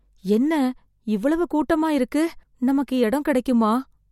என்ன இவ்வளவு கூட்டமா இருக்கு. நமக்கு இடம் கிடைக்குமா?